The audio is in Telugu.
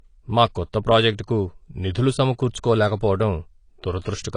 మా కొత్త ప్రాజెక్టుకు నిధులు సమకూర్చుకోలేకపోవడం దురదృష్టకరం.